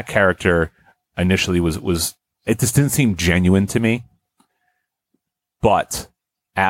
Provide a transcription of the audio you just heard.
character initially was was it just didn't seem genuine to me, but